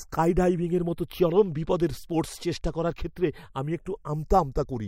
স্কাইডাইভিংয়ের মতো চরম বিপদের স্পোর্টস চেষ্টা করার ক্ষেত্রে আমি একটু আমতা আমতা করি।